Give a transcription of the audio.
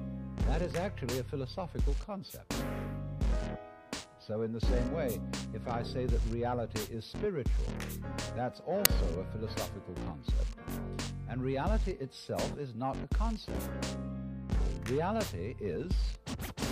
is actually a philosophical concept. So in the same way, if I say that reality is spiritual, that's also a philosophical concept. And reality itself is not a concept. Reality is,